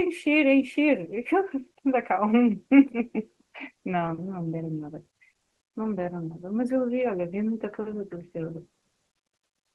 encher, é encher. Anda cá. um. Não, não me deram nada. Não me deram nada. Mas eu vi, olha, vi muita coisa para ser.